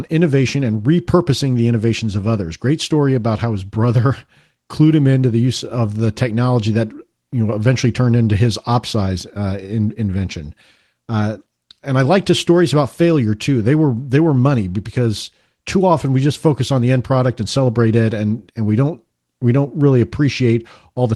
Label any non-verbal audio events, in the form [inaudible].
innovation and repurposing the innovations of others. Great story about how his brother [laughs] clued him into the use of the technology that you know eventually turned into his OpSize uh, in, invention. Uh, and I liked his stories about failure too. They were they were money because too often we just focus on the end product and celebrate it, and and we don't we don't really appreciate all the